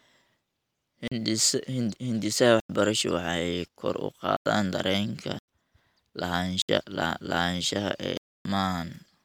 Hindisaha waxbarashadu waxay kor u qaadaan dareenka lahaanshaha ee dhammaan.